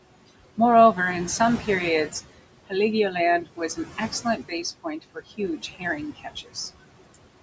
Moreover, in some periods Heligoland was an excellent base point for huge herring catches.